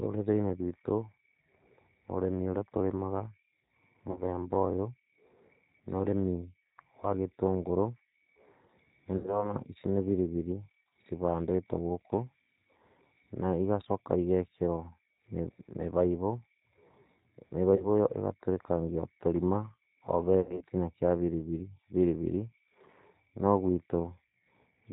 No transcription was provided for accepted audio